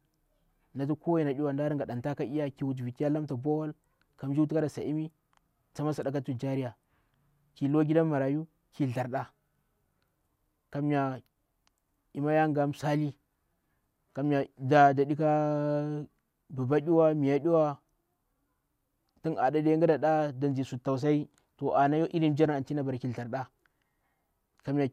Nati ko yama de wa msjni a wuti kada diw ga nɗanra ki wuti viti ya lamta borehole kandu wufi lmi tsama sadakatul jariya. Kilo gidan marayu ki thdgar nɗa, kamuya ima yagha msali daa dadea kaa bba ɗiwa miya diwa, a aɗa de gji zanɗa da ndzi suttausayi to ana iri mmigiji yernghni anti yana bara ki thzdyar ɗaa kamuya